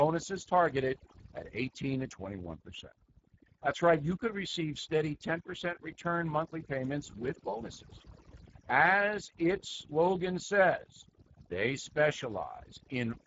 bonuses targeted at 18 and 21%. That's right, you could receive steady 10% return monthly payments with bonuses. As its slogan says, they specialize in